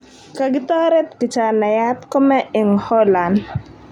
Kakitoret kijanaiyat kome rng Holland